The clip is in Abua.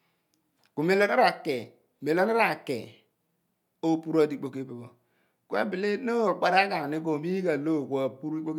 pe melona raki opuru odi ikpoki phipepho ku no gbalaha siphi opuru